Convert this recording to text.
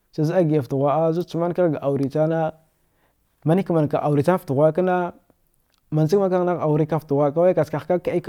ci zida gida fte ghwa'a, mantighe ga daure samer mine ka mina daure sana fte ghwa'a kenan,